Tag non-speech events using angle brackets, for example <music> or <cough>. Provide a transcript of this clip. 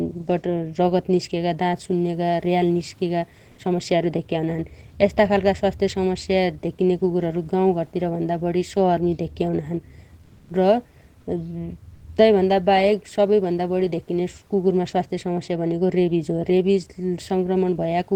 रगत निस्केगा, दात सुन्नेगा, र्याल निस्केगा समस्याहरू धेक्केगा हुनाछन् । यस्ताखालगा स्वास्थ्य समस्या धेक्किन्या कुकुरहरू गाउँघर तिरभन्ना बढि शहरमी धेक्क्या हुनाछन् । र <hesitation> तै भन्दाबाहेक सबैभन्दा बढि धेक्किने कुकुरमा स्वास्थ्य समस्या भनेगो रेविज हो । रेविज स-संक्रमणा भया